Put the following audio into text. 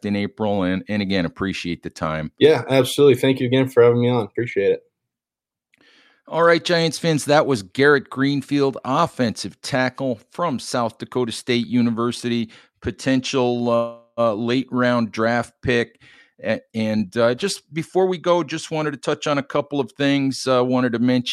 in April. And and again, appreciate the time. Yeah, absolutely. Thank you again for having me on. Appreciate it. All right, Giants fans, that was Garret Greenfield, offensive tackle from South Dakota State University, potential uh, late round draft pick. And uh, just before we go, just wanted to touch on a couple of things. Uh, wanted to mention